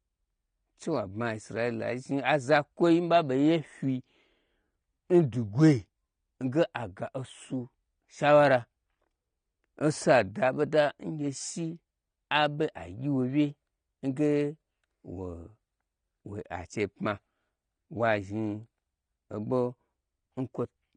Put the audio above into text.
to wa bma a isriliya zhnin aza kwoi n ɓa ɓo yefyi n du gwe nge a ga osu shawara osu adaɓo da n gye shi aɓo ai gyi w wye nge wo-wo a chei pma wa zhni obo